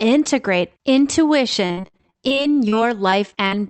integrate intuition in your life and